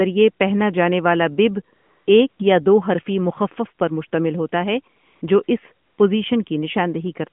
ذریعے پہنا جانے والا 'بِب' ایک یا دو حرفی مخفف پر مشتمل ہوتا ہے جو اس پوزیشن کی نشاندہی کرتا